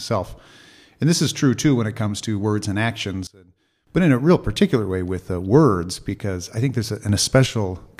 himself. And this is true too when it comes to words and actions, and but in a real particular way with uh, words, because I think there's a, an especial